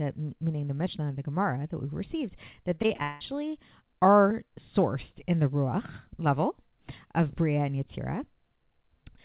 that meaning the Mishnah and the Gemara that we received, that they actually are sourced in the Ruach level of Bria and Yetzirah,